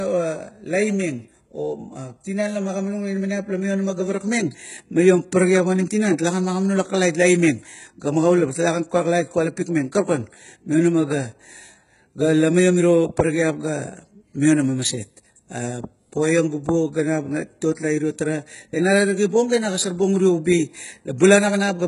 laimeng. Tinan la magima nug inamamiap la maionaa ga parakmeng, maiom paparakgiap onim tinan talagan, magimanu ia kakalait laimeng, ga i magaulap la talagan. Kalait kualapik meng karukan, maionama ga maiom mirio paparakgiap ga mionama maset. E, puiang bubuo, ganam, na irio ogosor buong urio ubi, la bula navanap